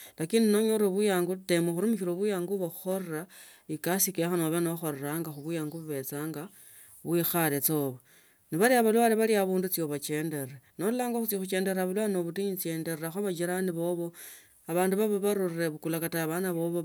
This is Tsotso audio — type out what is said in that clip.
lakini nonyola buiyangu tema khurumuhila buiyangu khukhora khukasi yeba nokholanga bwiyangu bubechanga na uikhale ao nebali abundu cho obachendere nolola khuchenda abandu niba banale bukula kata abana babo